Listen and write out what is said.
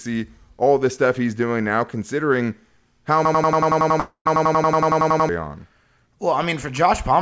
see all the stuff he's doing now, considering how early on. Well, I mean, for Josh Palmer,